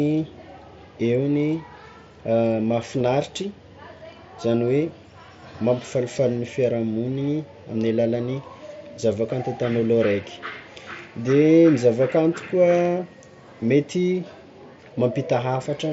eo ny mahafinaritry izany hoe mampifalifaly ny fiarahamoniny amin'ny alalan'ny zavakanto ataon'olo araiky de ny zavakanto koa mety mampita hafatra